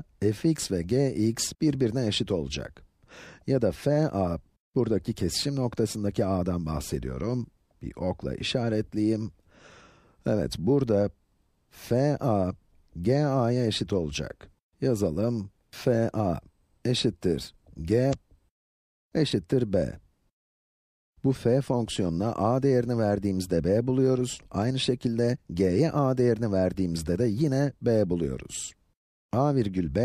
fx ve gx birbirine eşit olacak. Ya da f a, buradaki kesişim noktasındaki a'dan bahsediyorum. Bir okla işaretleyeyim. Evet, burada f a, g a'ya eşit olacak. Yazalım f a eşittir GA eşittir B. Bu f fonksiyonuna a değerini verdiğimizde b buluyoruz. Aynı şekilde g'ye a değerini verdiğimizde de yine b buluyoruz. a virgül b